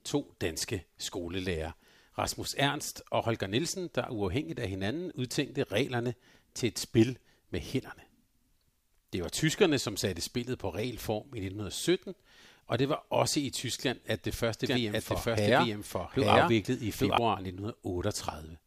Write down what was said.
to danske skolelærer, Rasmus Ernst og Holger Nielsen, der uafhængigt af hinanden udtænkte reglerne til et spil med hænderne. Det var tyskerne, som satte spillet på regelform i 1917, og det var også i Tyskland, at det første VM for herrer blev afviklet i februar 1938.